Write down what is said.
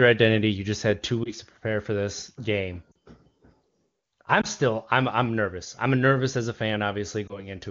your identity you just had two weeks to prepare for this game i'm still i'm i'm nervous i'm nervous as a fan obviously into